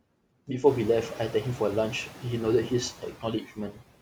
before we left I thanked him for lunch he nodded his acknowledgement